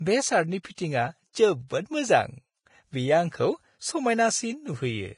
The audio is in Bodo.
बे शार्टनि फिटिंआ जोबोद मोजां। बेयो आंखौ समायनासिन नुहोयो।